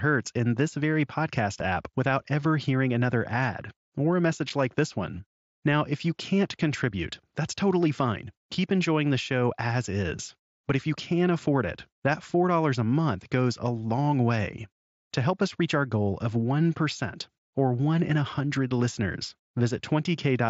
Hertz in this very podcast app without ever hearing another ad or a message like this one. Now, if you can't contribute, that's totally fine. Keep enjoying the show as is. But if you can afford it, that $4 a month goes a long way. To help us reach our goal of 1%, or 1 in 100 listeners, visit 20k.org